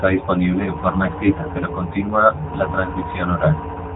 disponible en forma escrita, pero continua la transmisión oral.